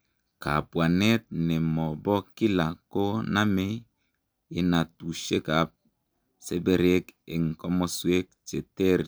Kabwanet ne mo bo kila ko name inatushekab seberek eng' komaswek che ter